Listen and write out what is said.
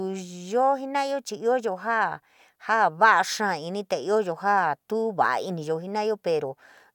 yoo jana’ayo chii ioyo jaa vas xaa ini, te ioyo jaa tu va’a iniyo jena’aya, pero